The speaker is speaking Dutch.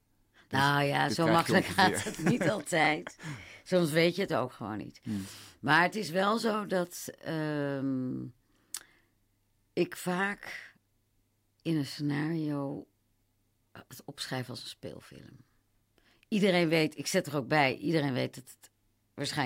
Dus nou ja, zo makkelijk gaat het niet altijd. Soms weet je het ook gewoon niet. Hmm. Maar het is wel zo dat ehm, ik vaak in een scenario het opschrijf als een speelfilm. Iedereen weet, ik zet er ook bij, iedereen weet dat het waarschijnlijk